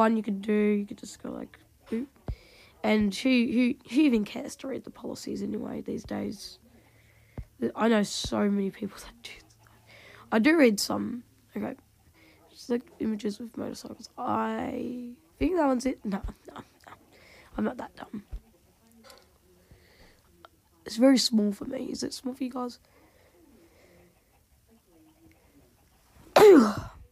one you could do, you could just go like boop. And who who who even cares to read the policies anyway these days? I know so many people that do that. I do read some. Okay. just like images with motorcycles. I think that one's it. No, no, no. I'm not that dumb. It's very small for me. Is it small for you guys? it's